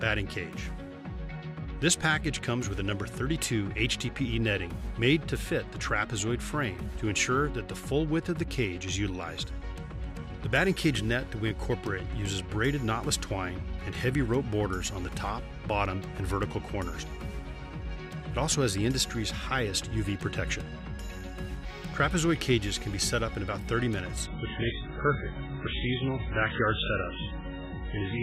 batting cage. This package comes with a number 32 HDPE netting made to fit the trapezoid frame to ensure that the full width of the cage is utilized. The batting cage net that we incorporate uses braided knotless twine and heavy rope borders on the top, bottom, and vertical corners. It also has the industry's highest UV protection. Trapezoid cages can be set up in about 30 minutes, which makes it perfect for seasonal backyard setups and is